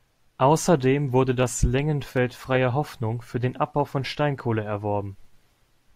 Außerdem wurde das Längenfeld Freie Hoffnung für den Abbau von Steinkohle erworben.